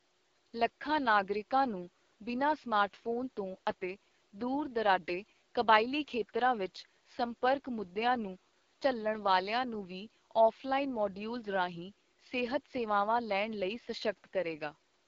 ਲੱਖਾਂ ਨਾਗਰਿਕਾਂ ਨੂੰ ਬਿਨਾ ਸਮਾਰਟ ਫੋਨ ਤੋਂ ਅਤੇ ਦੂਰ ਦੁਰਾਡੇ ਕਬਾਇਲੀ ਖੇਤਰਾਂ ਵਿੱਚ ਸੰਪਰਕ ਮੁੱਦਿਆਂ ਨੂੰ ਝੱਲਣ ਵਾਲਿਆਂ ਨੂੰ ਵੀ ਔਫਲਾਈਨ ਮਡਿਊਲਜ਼ ਰਾਹੀਂ ਸਿਹਤ ਸੇਵਾਵਾਂ ਲੈਣ ਲਈ ਸਸ਼ੱਕਤ ਕਰੇਗਾ।